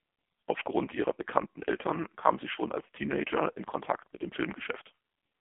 Aufgrund ihrer bekannten Eltern kam sie schon als Teenager in Kontakt mit dem Filmgeschäft.